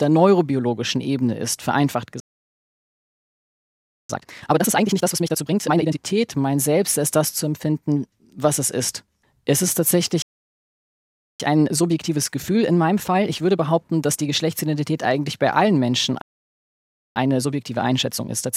der neurobiologischen Ebene ist, vereinfacht gesagt. Aber das ist eigentlich nicht das, was mich dazu bringt, meine Identität, mein Selbst als das zu empfinden, was es ist. Es ist tatsächlich ein subjektives Gefühl in meinem Fall. Ich würde behaupten, dass die Geschlechtsidentität eigentlich bei allen Menschen eine subjektive Einschätzung ist,